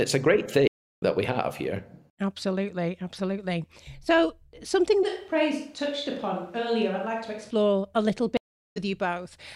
it's a great thing that we have here. Absolutely, absolutely. So, something that Praise touched upon earlier, I'd like to explore a little bit with you both.